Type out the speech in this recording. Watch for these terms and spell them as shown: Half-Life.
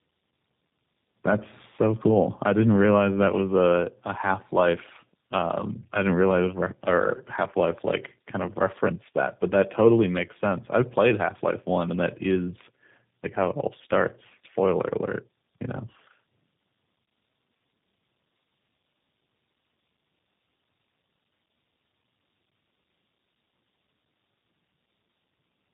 That's so cool. I didn't realize that was a, a Half-Life. Um, I didn't realize re or Half-Life like kind of referenced that, but that totally makes sense. I've played Half-Life 1 and that is like how it all starts. Spoiler alert, you know.